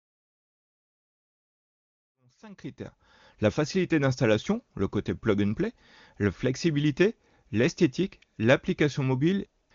Supersola et Synology selon 5 critères. La facilité d'installation, le côté plug and play, la flexibilité, l'esthétique, l'application mobile